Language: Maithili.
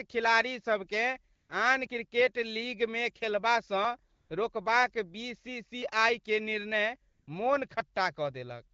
खिलाड़ीसभकेँ आन क्रिकेट लीगमे खेलबासँ रोकबाक बी. सी. सी. आई. के निर्णय मोन खट्टा कऽ देलक।